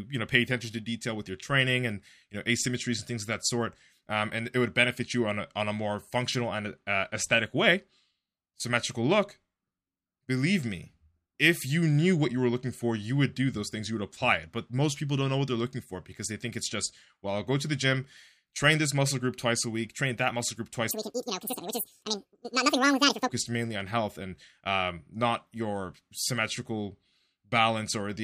you know pay attention to detail with your training and you know asymmetries and things of that sort, um, and it would benefit you on a, on a more functional and uh, aesthetic way, symmetrical look. Believe me, if you knew what you were looking for, you would do those things, you would apply it. But most people don't know what they're looking for because they think it's just, well, I'll go to the gym, train this muscle group twice a week, train that muscle group twice a week, and eat, you know, consistently, which is, I mean, not nothing wrong with that if you're focused mainly on health and um, not your symmetrical balance or the